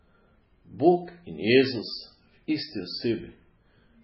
Bog in Jezus v isti osebi!